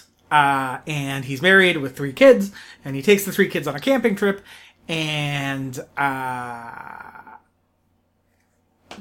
uh, and he's married with three kids, and he takes the three kids on a camping trip, and uh,